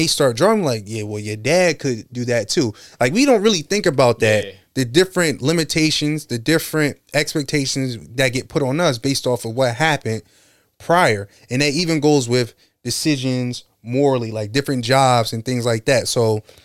they start drawing like, yeah, well, your dad could do that too. Like we don't really think about that. Yeah. The different limitations, the different expectations that get put on us based off of what happened prior. And that even goes with decisions morally, like different jobs and things like that. So